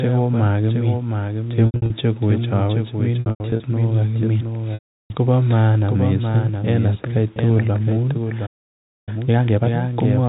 kabwaa che komakimin che imuchei kowechaweech minutiet nekokakimin Kobo maana missing en at gai tugul amuun ye kagebar